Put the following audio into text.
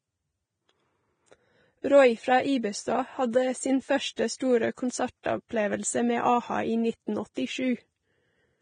Roy fra Ibestad hadde sin første store konsertopplevelse med a-ha i 1987.